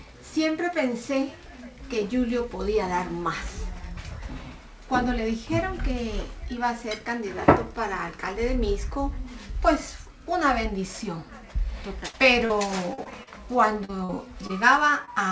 Siempre pensé que Julio podía dar más. Cuando le dijeron que iba a ser candidato para alcalde de Misco, pues una bendición. Pero cuando llegaba